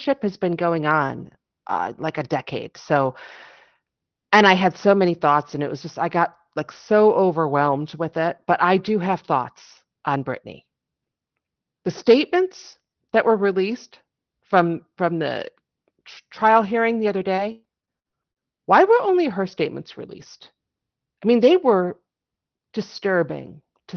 has been going on uh, like a decade. So, and I had so many thoughts, and it was just, I got like so overwhelmed with it. But I do have thoughts on Britney. The statements that were released from from the trial hearing the other day, why were only her statements released? I mean, they were disturbing to